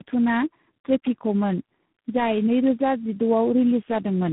सावथुनआ 'ट्रेफिक'मोन, जाय नैरोजा जिद'आव रिलिज जादोंमोन।